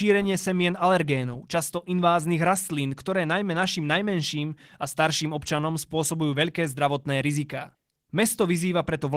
šírenie semien alergénov, často inváznych rastlín, ktoré najmä našim najmenším a starším občanom spôsobujú veľké zdravotné rizika. Mesto vyzýva preto